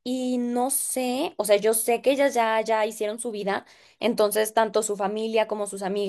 Y no sé, o sea, yo sé que ellas ya, ya hicieron su vida, entonces tanto su familia como sus